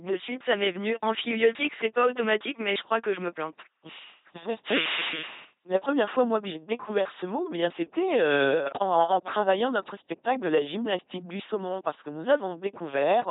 de suite, ça m'est venu. Amphibiotique, c'est pas automatique, mais je crois que je me plante. La première fois, moi, que j'ai découvert ce mot, eh bien, c'était euh, en, travaillant notre spectacle de la gymnastique du saumon, parce que nous avons découvert